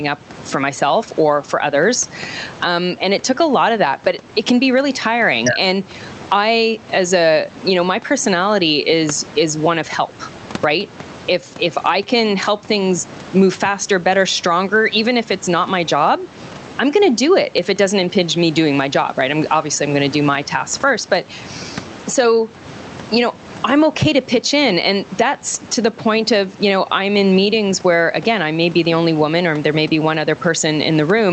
up for myself or for others. Um, and it took a lot of that, but it, it can be really tiring. Yeah. And I, as a, you know, my personality is, is one of help, right? If, if I can help things move faster, better, stronger, even if it's not my job, I'm going to do it if it doesn't impinge me doing my job, right? I'm obviously I'm going to do my task first, but so you know, I'm okay to pitch in. And that's to the point of, you know, I'm in meetings where, again, I may be the only woman or there may be one other person in the room.